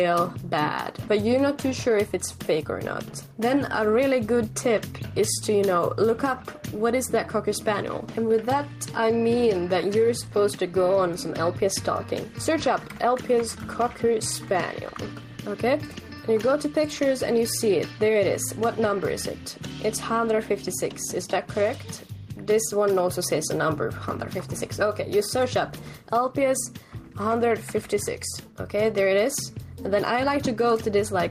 bad, but you're not too sure if it's fake or not. Then a really good tip is to, you know, look up what is that Cocker Spaniel. And with that, I mean that you're supposed to go on some LPS stalking. Search up LPS Cocker Spaniel okay? And you go to pictures and you see it. There it is. What number is it? It's 156. Is that correct? This one also says a number 156. Okay, you search up LPS 156. Okay, there it is. And then I like to go to this like